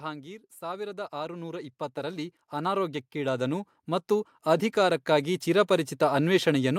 ಜಹಾಂಗೀರ್ ಸಾವಿರದ ಆರುನೂರ ಇಪ್ಪತ್ತರಲ್ಲಿ, ಅನಾರೋಗ್ಯಕ್ಕೀಡಾದನು ಮತ್ತು ಅಧಿಕಾರಕ್ಕಾಗಿ ಚಿರಪರಿಚಿತ ಅನ್ವೇಷಣೆಯನ್ನು